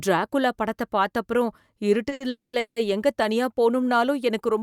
Dracula படத்தை பாத்தப்புறம், இருட்டுல எங்க தனியா போணும்னாலும் எனக்கு